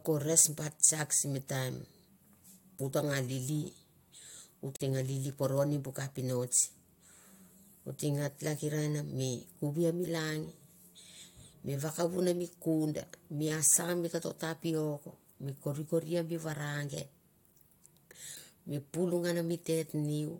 ko res bait tsak simi taim u ta nga lili, o teng nga lili paro vak kavn mi kun, mi asa mi koto tapiok, kore kore mi varange, mi pul ngan mi ted niu,